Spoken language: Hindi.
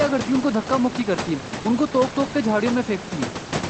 करती है उनको धक्का मुक्की करती है उनको तोक तोक के झाड़ियों में फेंकती है